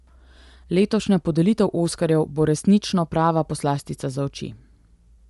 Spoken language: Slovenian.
Letošnja podelitev oskarjev bo resnično prava poslastica za oči.